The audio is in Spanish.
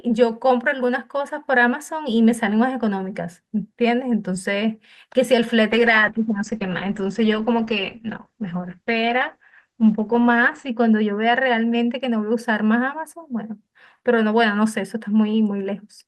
yo compro algunas cosas por Amazon y me salen más económicas, ¿entiendes? Entonces, que si el flete gratis, no sé qué más. Entonces yo como que, no, mejor espera un poco más y cuando yo vea realmente que no voy a usar más Amazon, bueno, pero no, bueno, no sé, eso está muy, muy lejos.